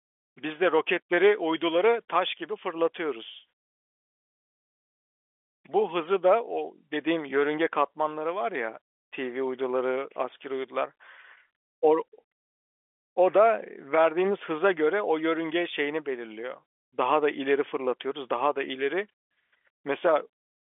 Biz de roketleri, uyduları taş gibi fırlatıyoruz. Bu hızı da o dediğim yörünge katmanları var ya TV uyduları, askeri uydular. O da verdiğimiz hıza göre o yörünge şeyini belirliyor. Daha da ileri fırlatıyoruz, daha da ileri. Mesela